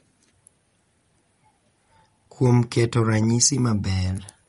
Kuom keto ranyisi maber,